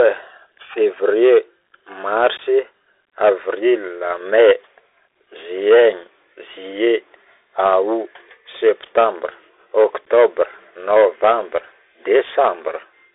fevrier, mars, avril, mais, juin, juillet, aout, septembre, octobre, novembre, decembre